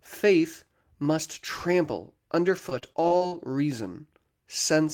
faith must trample underfoot all reason, sense,